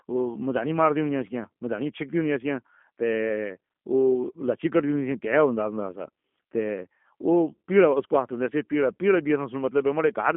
میدانی ماردی ہوئی چِکّن۔ میدانی چَکّ دینا تے او لچّی کر کے ہوندا سی۔ تے او پِیڑھا اُسدا مطلب گار